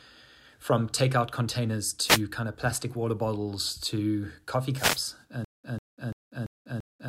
from takeout containers to kind of plastic water bottles to coffee cups. And